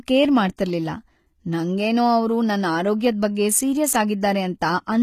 care ಮಾಡ್ತಿರ್ಲಿಲ್ಲ ನಂಗೇನೋ ಅವ್ರು ನನ್ ಆರೋಗ್ಯದ್ ಬಗ್ಗೆ ಸೀರಿಯಸ್ ಆಗಿದ್ದಾರೆ ಅಂತ